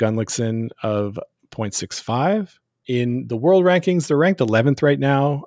Gunnlaugson of 0.65. In the world rankings, they're ranked 11th right now.